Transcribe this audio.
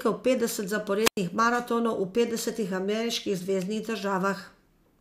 petdeset zaporednih maratonov v petdesetih ameriških zveznih državah ...